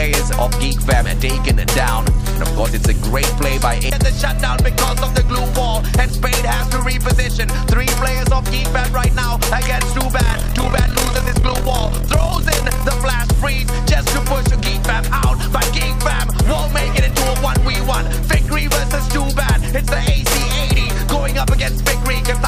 players of Geek Fam are taken down and of course, it's a great play by A. And the shutdown because of the glue wall. And Spade has to reposition. Three players off Geek Geekfam right now against Bad. Too bad losing his glue wall. Throws in the flash freeze just to push Geek Geekfam out. But Geek Geekfam won't make it into a 1v1. Vickery versus Bad. It's the AC80 going up against Vickery.